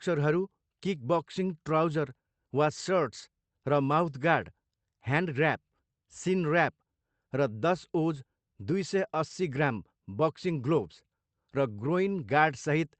किकबक्सरहरू kickboxing trouser वा shorts र mouthguard, hand wrap, shin wrap, र दस ओज, दुई सय अस्सी ग्राम, बक्सिङ ग्लोभ्स र ग्रोइन गार्डसहित